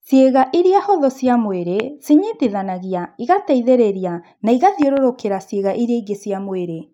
Ciĩga iria hũthũ cia mwĩrĩ, cĩnyitithanagia, igateithĩrĩria na igathiũrũrũkĩra ciĩga iria ingĩ cia mwĩrĩ.